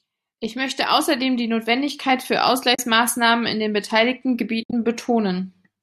Ich möchte außerdem die Notwendigkeit für Ausgleichsmaßnahmen in den beteiligten Gebieten betonen.